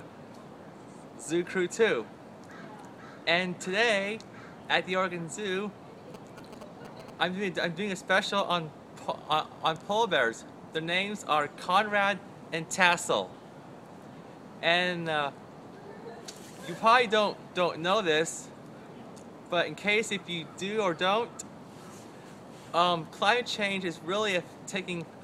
Zoo Crew too. And today at the Oregon Zoo, I'm doing I'm doing a special on uh, on polar bears. Their names are Conrad and Tasul. And uh, you probably don't don't know this, but in case if you do or don't, um, climate change is really taking